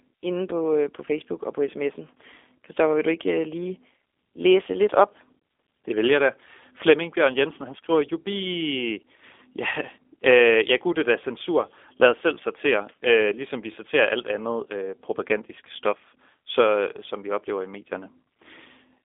inde på, øh, på Facebook og på sms'en. Kristoffer, vil du ikke øh, lige læse lidt op? Det vil jeg da. Flemming Bjørn Jensen, han skriver, Jubi, ja, øh, ja gud, det er censur. Lad os selv sortere, øh, ligesom vi sorterer alt andet øh, propagandisk stof, så, som vi oplever i medierne.